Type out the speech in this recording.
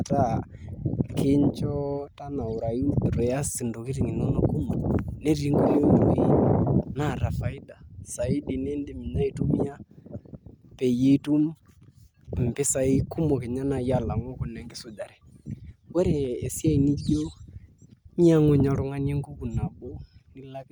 ataa kincho tanaurayu itu ias intokiting inonok kumok, netik nkulie oitoi naata faida saidi nidim inye aitumia peyie itum impisai kumok inye nai alang'u kuna enkisujare. Ore esia nijo nyang'u nye oltung'ani enkuku nabo, nilo ake